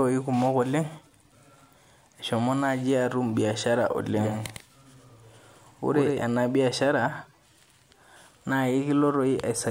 iltooi kumok oleng, eshomo naji atum biashara oleng. Ore ena biashara, na ekilo toi